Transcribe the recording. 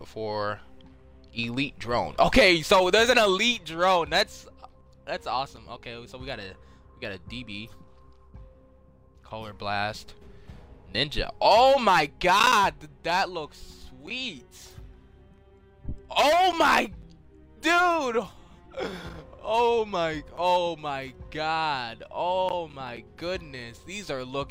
before. Elite drone. Okay, so there's an elite drone. That's that's awesome. Okay, so we got a we got a DB. Color blast. Ninja. Oh my god, that looks sweet. Oh my dude oh my, oh my god. Oh my goodness. These are looking